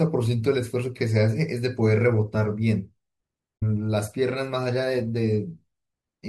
40% del esfuerzo que se hace es de poder rebotar bien. en las piernas, más allá de, de